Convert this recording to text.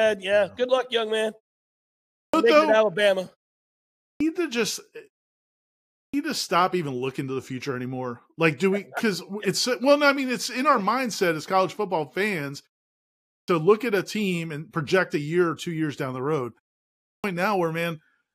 ahead, yeah, good luck, young man." note, though, Alabama need to just need to stop even looking to the future anymore? Like, do we? Because it's well, no, I mean, it's in our mindset as college football fans to look at a team and project a year or two years down the road. point now where, man,